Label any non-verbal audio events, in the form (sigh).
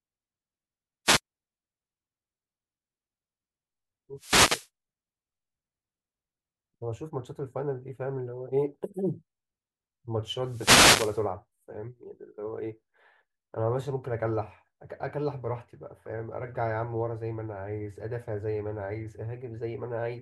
قول. هو شوف ماتشات الفاينل دي فاهم اللي هو ايه (clears throat) ماتشات بتكسب ولا تلعب فاهم يعني اللي هو ايه انا باشا ممكن اكلح أك- اكلح براحتي بقى فاهم ارجع يا عم ورا زي ما انا عايز ادافع زي ما انا عايز اهاجم زي ما انا عايز